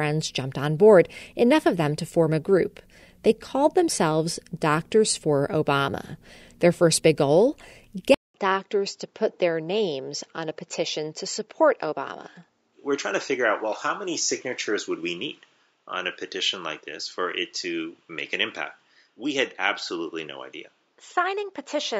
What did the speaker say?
friends jumped on board, enough of them to form a group. They called themselves Doctors for Obama. Their first big goal? Get doctors to put their names on a petition to support Obama. We're trying to figure out well, how many signatures would we need? on a petition like this for it to make an impact. We had absolutely no idea. Signing petitions,